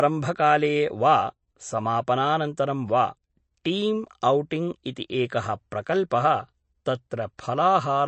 आरम्भकाले वा समापनानन्तरं वा टीम् औटिङ्ग् इति एकः प्रकल्पः तत्र फलाहारः